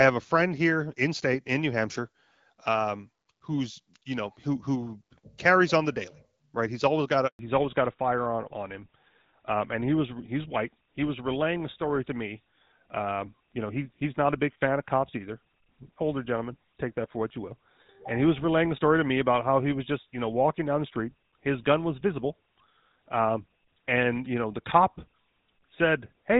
have a friend here in state in New Hampshire, um, who's you know who who carries on the daily. Right. He's always got he's always got a fire on on him, um, and he was he's white. He was relaying a story to me. Um, you know he he's not a big fan of cops either. Older gentleman, Take that for what you will. And he was relaying the story to me about how he was just, you know, walking down the street. His gun was visible. Um, and, you know, the cop said, Hey